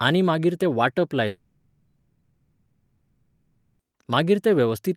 आनी मागीर तें वाटप लायतात मागीर तें वेवस्थीत